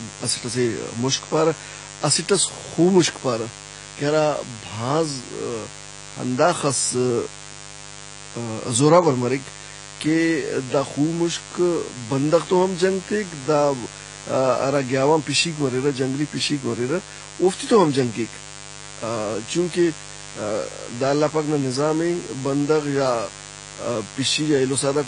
اسٹ ئسے مُشک پارہ اسٹ ئس خومُشک پارہ کہ ہرا بھاز ا- ہنداخس زوراور مریک کہ دا خومشک بندغ تو ہم جنگ کیک دا ہرا گیاوان پِشِّیک مریرہ جنگلی پِشکیک مریرہ اوفتے تو ہم جنگ کیک۔ چونکہ دا اللہ پاک نا نظام اے بندغ یا پِشی یا ایلو سہدارک